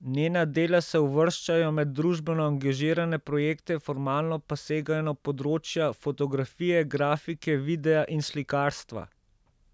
Njena dela se uvrščajo med družbeno angažirane projekte, formalno pa segajo na področja fotografije, grafike, videa in slikarstva.